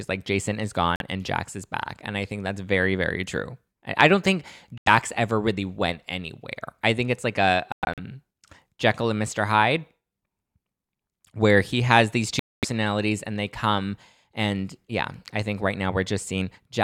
like, "Jason is gone and Jax is back," and I think that's very, very true. I don't think Jax ever really went anywhere. I think it's like a um, Jekyll and Mr. Hyde, where he has these two personalities and they come. And yeah, I think right now we're just seeing